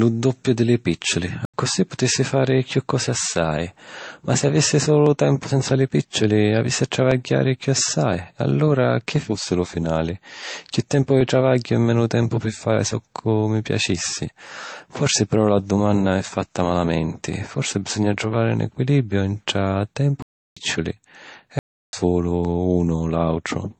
lu duppiu di li pìcciuli accussì putissi fari chiù cosi assai. Ma si avissi sulu lu tempu senza li pìcciuli, avissi a travagghiari chiù assai, e allura chi fussi lu finali? Chiù tempu di travagghiu e menu tempu pi fari soccu mi piacissi. Forsi però la dumanna è fatta malamenti? Forsi bisogna truvari 'n equilibriu ntra tempu pìcciuli, e sulu unu o l’àutru.